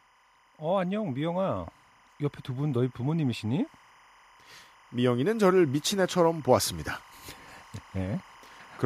어, 안녕, 미영아. 옆에 두 분 너희 부모님이시니? 미영이는 저를 미친 애처럼 보았습니다. 네.